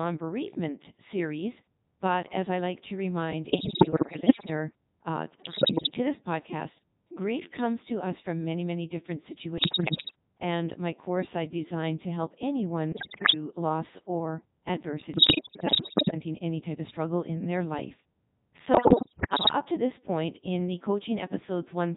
Bereavement series, but as I like to remind any viewer or listener, uh, uh, you know, to this podcast, grief comes to us from many, many different situations. And my course I designed to help anyone through loss or adversity that is presenting any type of struggle in their life. So, uh, up to this point in the coaching episodes one